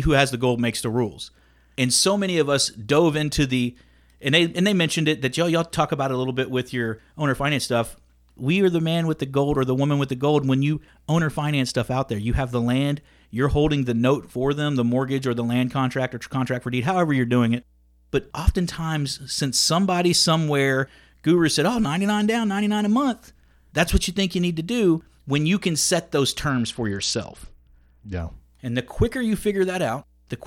who has the gold makes the rules. And so many of us dove into the and they and they mentioned it that y'all y'all talk about it a little bit with your owner finance stuff we are the man with the gold or the woman with the gold when you owner finance stuff out there. You have the land, you're holding the note for them, the mortgage or the land contract or contract for deed, however you're doing it. But oftentimes, since somebody somewhere, guru said, oh, 99 down, 99 a month, that's what you think you need to do when you can set those terms for yourself. Yeah. And the quicker you figure that out, the